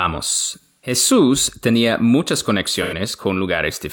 Vamos. Jesús tenía muchas conexiones con lugares